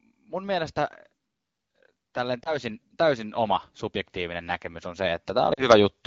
mun mielestä tälleen täysin, täysin oma subjektiivinen näkemys on se, että tämä oli hyvä juttu,